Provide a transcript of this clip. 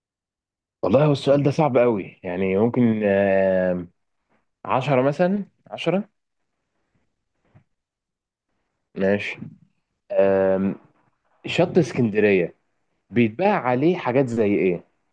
والله هو السؤال ده صعب قوي يعني ممكن عشرة مثلا عشرة ماشي أم، شط اسكندرية بيتباع عليه حاجات زي ايه